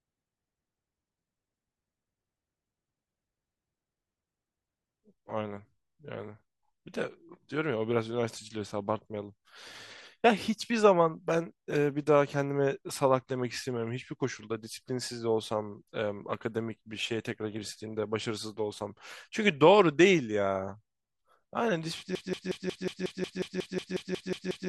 Aynen. Yani. Bir de diyorum ya o biraz üniversite cilvesi abartmayalım. Ya hiçbir zaman ben e, bir daha kendime salak demek istemiyorum. Hiçbir koşulda disiplinsiz de olsam, e, akademik bir şeye tekrar giriştiğimde başarısız da olsam. Çünkü doğru değil ya. Aynen disiplinsiz